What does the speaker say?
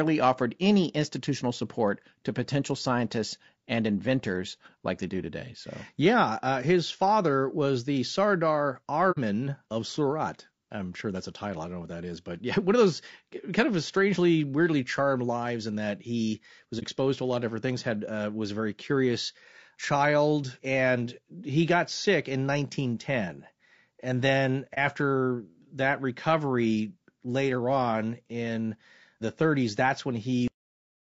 offered any institutional support to potential scientists and inventors like they do today so yeah uh, his father was the sardar arman of surat I'm sure that's a title. I don't know what that is, but yeah, one of those kind of a strangely, weirdly charmed lives in that he was exposed to a lot of different things. Had uh, was a very curious child, and he got sick in 1910, and then after that recovery later on in the 30s, that's when he